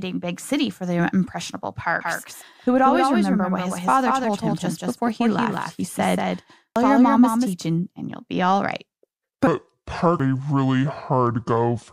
big city for the impressionable Parks, who would always remember what his father told him just before he left. He said, your mama's teaching and you'll be all right. But Parks a really hard go from